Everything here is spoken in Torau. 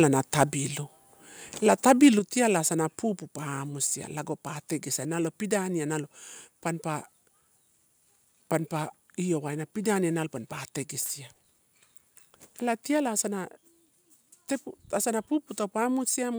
na tabbilu, ela tabilu tiala asana pupu pa amusia lago pa ate gesia, nalo pidaniai nalo panipa, panipa io waina pielaniai nalo panipa ategesia. Ela tiala asana tepu, pupu taupe amisia,